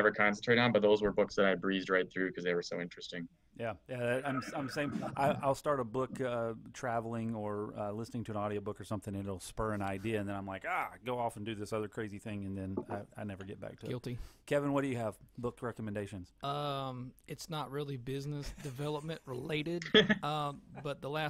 never concentrate on. But those were books that I breezed right through because they were so interesting. Yeah, yeah. I'm, I'm saying I, will start a book uh, traveling or uh, listening to an audiobook or something, and it'll spur an idea, and then I'm like, ah, go off and do this other crazy thing, and then I, I never get back to Guilty. it. Guilty. Kevan, what do you have? Book recommendations? Um, it's not really business development related, um, but the last